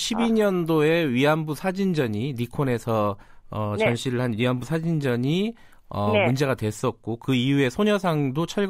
2012년도에 아. 위안부 사진전이 니콘에서 어, 네. 전시를 한 위안부 사진전이 어, 네. 문제가 됐었고 그 이후에 소녀상도 철거가